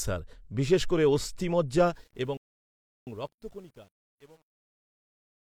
cancer, বিশেষ করে অস্থি মজ্জা এবং রক্তকণিকা এবং কিছু দীর্ঘস্থায়ী